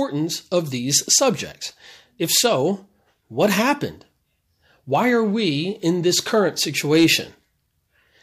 importance of these subjects. If so, what happened? Why are we in this current situation?